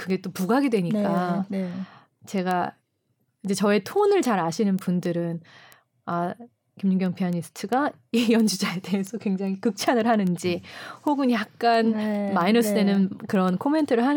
그게 또 부각이 되니까 네, 네. 제가 이제 저의 톤을 잘 아시는 분들은 아 김윤경 피아니스트가 이 연주자에 대해서 굉장히 극찬을 하는지 혹은 약간 네, 마이너스 네. 되는 그런 코멘트를